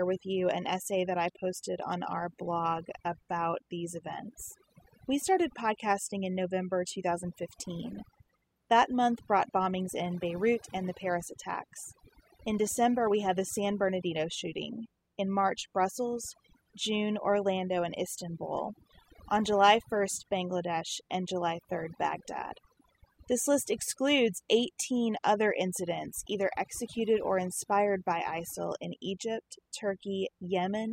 with you an essay that I posted on our blog about these events. We started podcasting in November 2015. That month brought bombings in Beirut and the Paris attacks. In December, we had the San Bernardino shooting. In March, Brussels. June, Orlando, and Istanbul on July 1st, Bangladesh, and July 3rd, Baghdad. This list excludes 18 other incidents, either executed or inspired by ISIL, in Egypt, Turkey, Yemen,